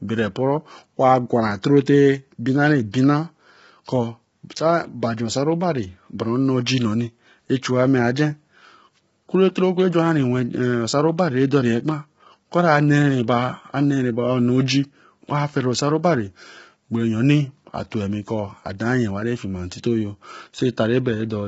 bae eporoo. Kori aneroḅa oniegee wah fe re osaro fiema initoyo. So eta ra bae ra do